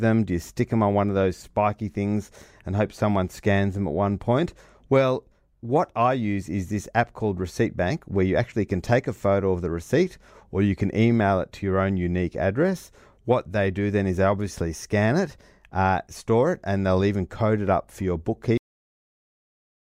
them? Do you stick them on one of those spiky things and hope someone scans them at one point? Well, what I use is this app called Receipt Bank, where you actually can take a photo of the receipt or you can email it to your own unique address what they do then is they obviously scan it, uh, store it, and they'll even code it up for your bookkeeping.